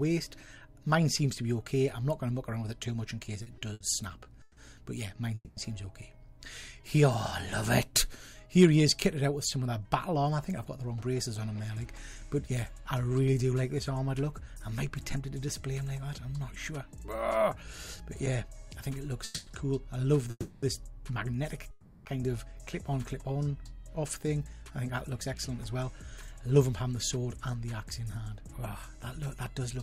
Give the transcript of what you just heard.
waist Mine seems to be okay. I'm not going to muck around with it too much in case it does snap. But yeah, mine seems okay. You love it. Here he is kitted out with some of that battle arm. I think I've got the wrong braces on him there, like. But yeah, I really do like this armoured look. I might be tempted to display him like that. I'm not sure. But yeah, I think it looks cool. I love this magnetic kind of clip-on, clip-on off thing. I think that looks excellent as well. I love him having the sword and the axe in hand. Oh, that look, that does look